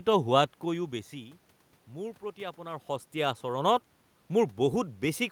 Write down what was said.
হোৱাতকৈও বেছি, মোৰ প্ৰতি আপোনাৰ সস্তীয়া আচৰণত মোৰ বহুত বেছি